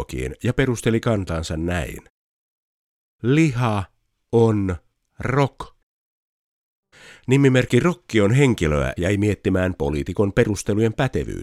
ja perusteli kantansa näin. Liha on rock Nimimerkki Rokki on henkilöä jäi miettimään poliitikon perustelujen pätevyyttä.